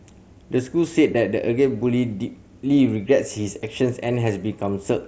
the school said that the alleged bully deeply regrets his actions and has been counselled